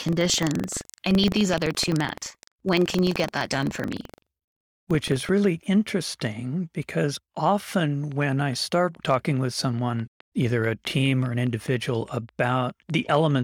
conditions. I need these other two met. When can you get that done for me? Which is really interesting because often when I start talking with someone either a team or an individual about the elements